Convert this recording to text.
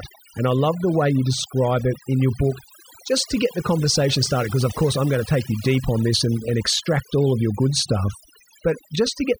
And I love the way you describe it in your book just to get the conversation started, because of course I'm going to take you deep on this and, and extract all of your good stuff. But just to get